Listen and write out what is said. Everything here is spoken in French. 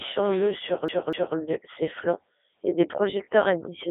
affichant le sur ses flancs et des projecteurs additionnels